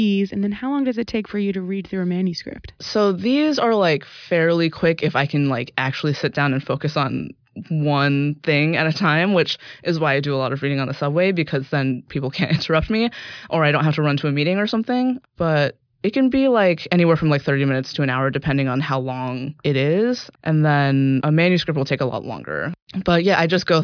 these? And then how long does it take for you to read through a manuscript? So these are like fairly quick if I can like actually sit down and focus on one thing at a time, which is why I do a lot of reading on the subway because then people can't interrupt me or I don't have to run to a meeting or something. But it can be like anywhere from like 30 minutes to an hour, depending on how long it is. And then a manuscript will take a lot longer. But yeah, I just go